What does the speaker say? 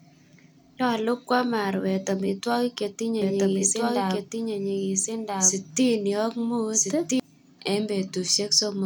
Nyolu kwam arwet omitwokik chetinye nyikisindo 65g en betusiek somok